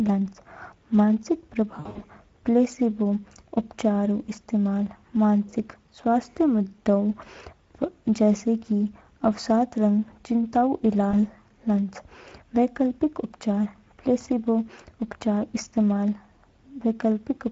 लान्च। मानसिक प्रभाव प्लेसीबो उपचारऊ इस्तेमाल मानसिक स्वास्थ्यऊ मुद्दों जैसे कि अवसाद रंग चिंताऊ इलाजओ लान्च। वैकल्पिक उपचार प्लेसीबो उपचारऊ इस्तेमाल वैकल्पिक